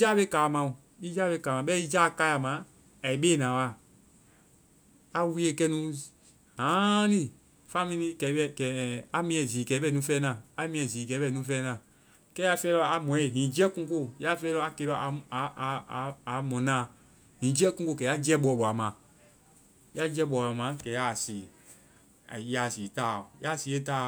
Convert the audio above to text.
ja be ka a ma o. I ja be ka a ma. Bɛma i ja a kae a ma. Ai be na wa. A wiye kɛnu haaŋli, five minutes kɛ i bɛ ɛŋ, eŋ. A miiɛ zii kɛ i bɛ nu fɛna. A miiɛ zii kɛ i bɛ nu fɛna. Kɛ ya fɛe lɔ a mɔŋe, hiŋi jiiɛ kuŋko, ya fɛe lɔ a kie a mɔŋ na, hiŋi jiiɛ kuŋko, kɛ ya jiiɛ bɔ a ma. Ya jiiɛ bɔ a ma, kɛ ya sii. I ya sii taɔ. Ya siie taɔ,